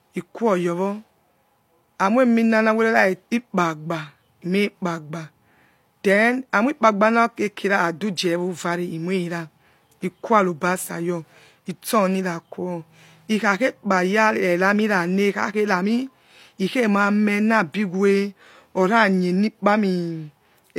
ikwoyowo amoi emina nawerera ikpa gba ime ikpagba then amoi ikpagba naduzewo vare umeiera ikuearubasa your ituning ra quo ikhakepa rami rane ekhakherami ikhemameh na bo we oranyenikpami